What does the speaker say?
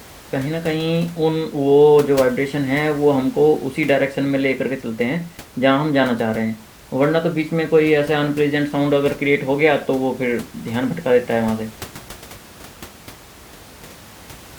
कहीं ना कहीं उन वो जो वाइब्रेशन है वो हमको उसी डायरेक्शन में ले करके चलते हैं जहाँ हम जाना चाह रहे हैं वरना तो बीच में कोई ऐसा अनप्लेजेंट साउंड अगर क्रिएट हो गया तो वो फिर ध्यान भटका देता है वहां से